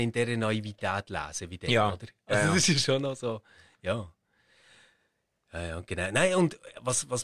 dieser Naivität lesen wie der, ja. oder? Also das ist schon noch so, ja. Ja, ja, genau. Nein, und was, was